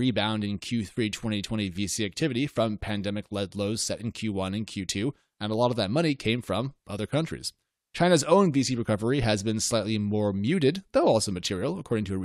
rebound in Q3 2020 VC activity from pandemic led lows set in Q1 and Q2, and a lot of that money came from other countries. China's own VC recovery has been slightly more muted, though also material, according to a